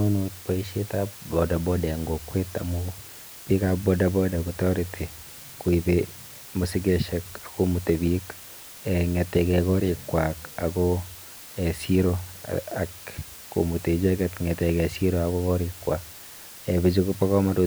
kamanut boisietab bodaboda eng kokwet amun biikab bodaboda kotoreti koip musikosiok ako mutei biik kongeete korikwak akoi siro ako mute icheket kongete siro akoi korikwai. Biichu kobo kamanut